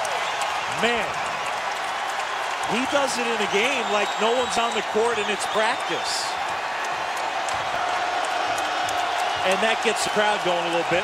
Man, he does it in the game like no one's on the court and it's practice and that gets the crowd going a little bit.